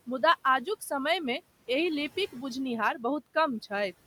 मुदा आजुक समयमे एही लिपिक बुझनिहार बहुत कम छथि।